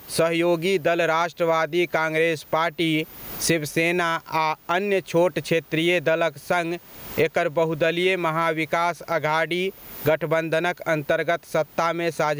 सहयोगी दल राष्ट्रवादी कांग्रेस पार्टी, शिवसेना आ अन्य छोट क्षेत्रीय दलक सङ्ग एकर बहुदलीय महा विकास अघडी गठबन्धनक अन्तर्गत सत्तामे